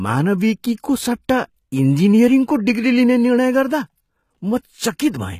मानविकीको सट्टा इन्जिनियरिङको डिग्री लिने निर्णय गर्दा म चकित भएँ।